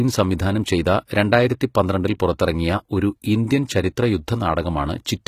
സംവിധാനം ചെയ്ത രണ്ടായിരത്തി പന്ത്രണ്ടിൽ പുറത്തിറങ്ങിയ ഒരു ഇന്ത്യൻ ചരിത്ര യുദ്ധ നാടകമാണ്